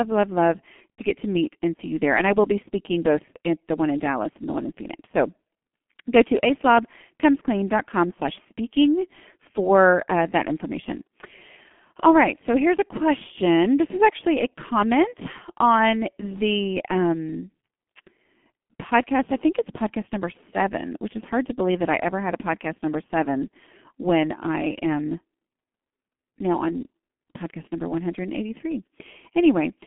love, love to get to meet and see you there. And I will be speaking both at the one in Dallas and the one in Phoenix. So go to aslobcomesclean.com slash speaking for uh, that information. All right, so here's a question. This was actually a comment on the um, podcast. I think it's podcast number seven, which is hard to believe that I ever had a podcast number seven when I am now on podcast number 183. Anyway,